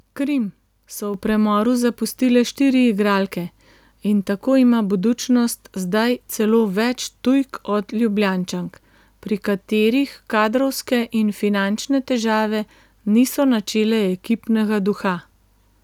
Krim so v premoru zapustile štiri igralke in tako ima Budućnost zdaj celo več tujk od Ljubljančank, pri katerih kadrovske in finančne težave niso načele ekipnega duha.